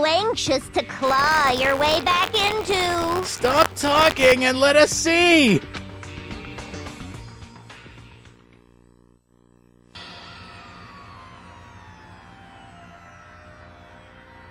anxious to claw your way back into. Stop talking and let us see!